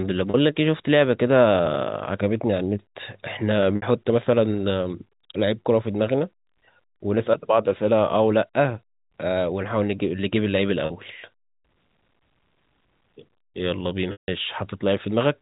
لله بقول لك ايه شفت لعبه كده عجبتني على النت احنا بنحط مثلا آم، لعيب كره في دماغنا ونسال بعض اسئله او لا آه ونحاول نجيب اللي يجيب اللعيب الاول يلا بينا ماشي حاطط لعيب في دماغك